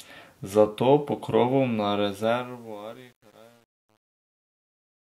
Zato pokrovov na rezervoarjih raje sploh ne zaklepajo.